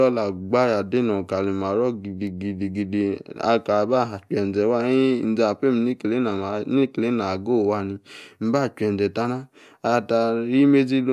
agba, eta deno, kali maro gidigidi, aka ba acheze, wa homi-ni, ize-apa, mem iki-legina, ageyi owani, mba oheze tara, ata yie-imeza lome